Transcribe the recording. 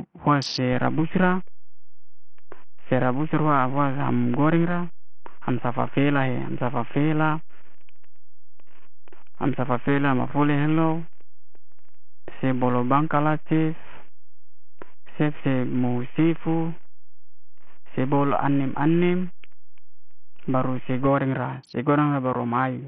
huwa serabus ra, sera bus'ra wa- wa am goreng ra am safa fela he, am safa fela am safa fela ma fuli hel'lou se bolo bangka la cef- cef cef mo sifu se bol'lo ai'nim- ai'nim baru se goreng ra baru mai.